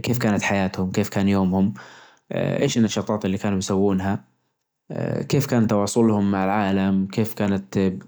تربح تحط خطط تحط استراتيجية تشتري لاعب تبيع لاعب يعيشك جوة الصراحة تحس انك يعني انت المتحكم في الموظوع بس لهذا السبب أحب